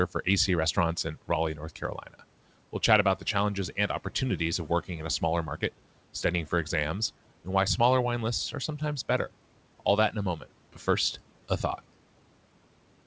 for AC Restaurants in Raleigh, North Carolina. We'll chat about the challenges and opportunities of working in a smaller market, studying for exams, and why smaller wine lists are sometimes better. All that in a moment, but first, a thought.